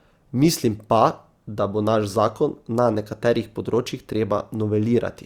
Mislim pa, da bo naš zakon na nekaterih področjih treba novelirati.